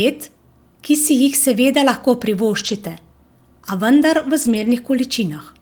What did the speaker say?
devet, ki si jih seveda lahko privoščite, a vendar v zmernih količinah.